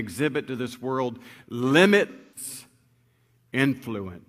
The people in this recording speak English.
exhibit to this world limitless influence.